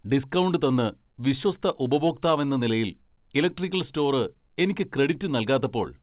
discount തന്ന് വിശ്വസ്ത ഉപഭോക്താവെന്ന നിലയിൽ ഇലക്ട്രിക്കൽ സ്റ്റോർ എനിക്ക് ക്രെഡിറ്റ് നൽകാത്തപ്പോൾ